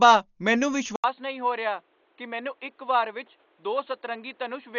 ਰੱਬਾ! ਮੈਨੂੰ ਵਿਸ਼ਵਾਸ ਨਹੀਂ ਹੋ ਰਿਹਾ ਕਿ ਮੈਨੂੰ ਇੱਕ ਵਾਰ ਵਿੱਚ ਦੋ ਸਤਰੰਗੀ ਧਨੁਸ਼